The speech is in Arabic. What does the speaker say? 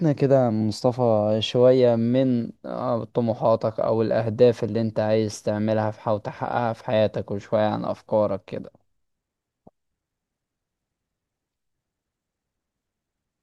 كده مصطفى شوية من آه، طموحاتك او الاهداف اللي انت عايز تعملها في او تحققها في حياتك وشوية عن افكارك كده